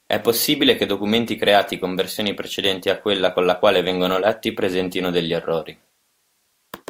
È possibile che documenti creati con versioni precedenti a quella con la quale vengono letti presentino degli errori.